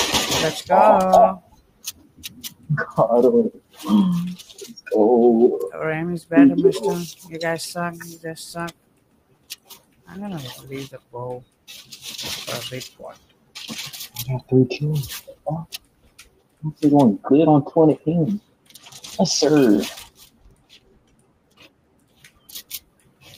Let's go. Oh, oh. Garo. let Our aim is better, mister. You guys suck. You just suck. I'm gonna leave the bow for a big pot. I got three kills. Oh. We're doing good on 20 ping. Yes, sir.